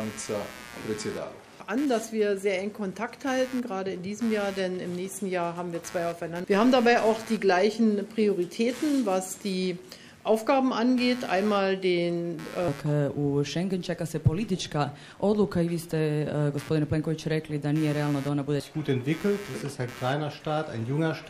članica predsjedava. an, dass wir sehr eng Kontakt halten, gerade in diesem Jahr, denn im nächsten Jahr haben wir zwei aufeinander. Wir haben dabei auch die gleichen Prioritäten, was die Aufgaben angeht, einmal den... Äh, e, u Schengen čeka se politička odluka i vi ste, e, gospodine Plenković, rekli da nije realno da ona bude... ...gut entwickelt, es ist ein kleiner Staat, ein junger